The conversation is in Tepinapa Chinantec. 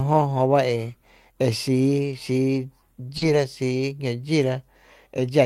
jö jó ba e xíí, xíí dxíra e dxá